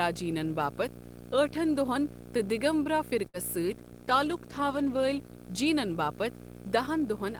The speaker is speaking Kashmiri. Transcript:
جینَن باپتھ ٲٹھن دۄہَن تہٕ دِگمبرا فرقَس سۭتۍ تعلُق تھاوَن وٲلۍ جینَن باپتھ دہن دۄہَن